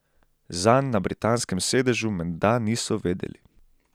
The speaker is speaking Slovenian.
Zanj na britanskem sedežu menda niso vedeli.